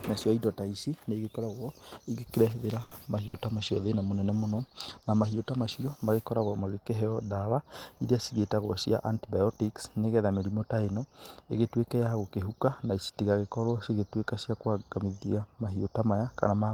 nacio indo ta ici nĩ igĩkoragwo ikĩrehera mahiũ ta macio thĩna mũnene mũno na mahiũ ta macio makoragwo makĩheo ndawa irĩa cigĩtagwo cia antibiotics nĩgetha mĩrimũ ta ĩno ĩgĩtuĩke ya gũkĩhuka na citigagĩkorwo cigĩtuĩke cia kũangamithia mahiũ ta maya kana cia